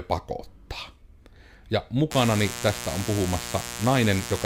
pakottaa. Ja mukanani tästä on puhumassa nainen, joka